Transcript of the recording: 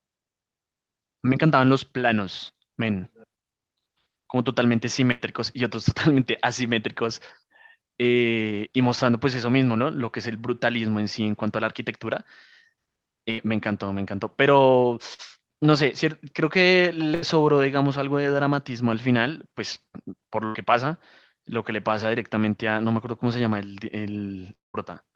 Me encantaban los planos, men, como totalmente simétricos y otros totalmente asimétricos, eh, y mostrando pues eso mismo, ¿no? Lo que es el brutalismo en sí en cuanto a la arquitectura. Eh, me encantó, me encantó. Pero, no sé, cier- creo que le sobró, digamos, algo de dramatismo al final, pues por lo que pasa, lo que le pasa directamente a, no me acuerdo cómo se llama el, el, prota.